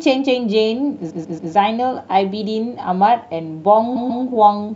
Zhen Zhen Jane Zainal Abidin Ahmad and Bong Hiong